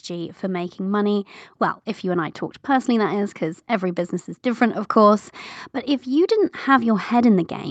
for making money. Well, if you and I talked personally, that is, because every business is different, of course. But if you didn't have your head in the game,